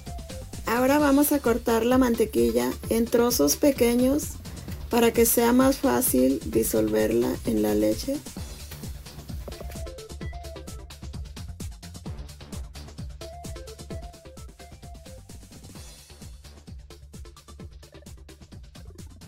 Ahora vamos a cortar la mantequilla en trozos pequeños para que sea más fácil disolverla en la leche.